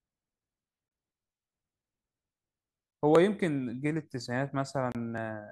هو يمكن جيل التسعينات مثلا آه،